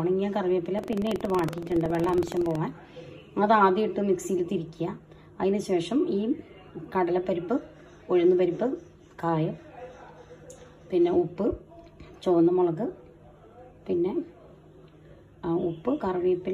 ഉണങ്ങിയ കറിവേപ്പില പിന്നെ ഇട്ട് മാറ്റിയിട്ടുണ്ട് വെള്ളാംശം പോകാൻ അത് ആദ്യം ഇട്ട് മിക്സിയിൽ തിരിക്കുക അതിനുശേഷം ഈ കടലപ്പരിപ്പ് ഉഴുന്ന് പരിപ്പ് കായം പിന്നെ ഉപ്പ് ചുവന്ന മുളക് പിന്നെ ഉപ്പ് കറിവേപ്പില